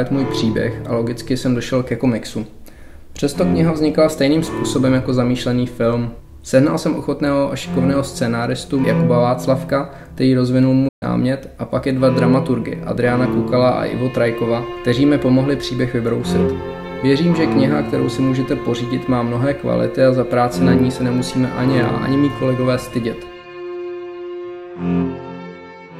můj příběh a logicky jsem došel ke komiksu. Přesto kniha vznikla stejným způsobem jako zamýšlený film. Sehnal jsem ochotného a šikovného scénáristu Jakuba Václavka, který rozvinul můj námět, a pak je dva dramaturgy, Adriana Kukala a Ivo Trajkova, kteří mi pomohli příběh vybrousit. Věřím, že kniha, kterou si můžete pořídit, má mnohé kvality a za práci na ní se nemusíme ani já, ani mý kolegové stydět.